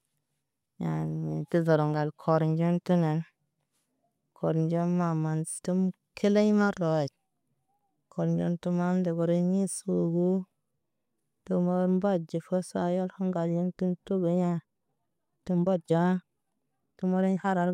ɲal ni tizarɔ ŋgal kɔr nɟɛn ti nɛn. Kɔr nɟɛn ma man sə təm kileŋ marway. Kɔl ŋgɛn ma ndubə rɛn ɲi sogo. Tu ma mba ɟi fasaa ayal aŋgal tən togo ɲa. Tu mba ɟaa tu mɔrɛɲ haɗal